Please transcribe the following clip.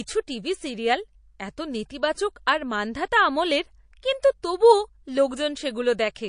কিছু TV serial এত নেতিবাচক আর মান্ধাতা আমলের কিন্তু তবুও লোকজন সেগুলো দেখে!